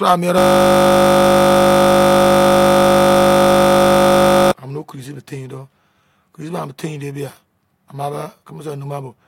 bra mien amene o kris me tin dou krisi mi tin dou kris ma tin de biya ama me keme se